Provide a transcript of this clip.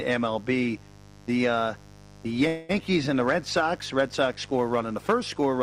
MLB. The uh, the Yankees and the Red Sox. Red Sox score run in the first, score